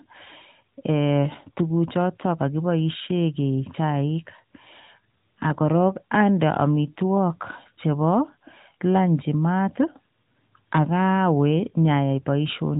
tuguchoto kagiboisie kee chaik ak korok ande amitwogik chebo lanchi mat ak awe nyayai boisionik